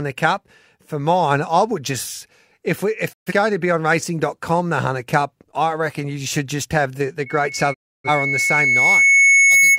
Cup? For mine, I would just if we, if going to be on racing.com the Hunter Cup, I reckon you should just have the, the Great Southern Star on the same night. I think